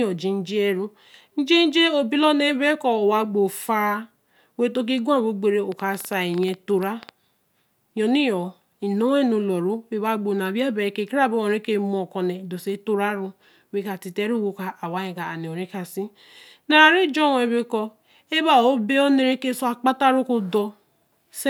ojii jeē re ru jejeē be lāa Ōnne bēē ku owa gbo ofaā, wen tōkī gwa bor ogbr Ō ka saiyi yen to-rāa yorn̄nī yor ēe nōowa enu luru biku ā gbo nne āā weīyī bēē re ke, ekarabor-ōōr re mōo Ōkur nne edorse toraru, wen ka titte ru, wo ka aā wayen ka āa nne ōōr re ka seī n̄n̄arāara jorwen bēe kur, e-bāa Ō n̄ne ōso a kpa ttāa, reke otor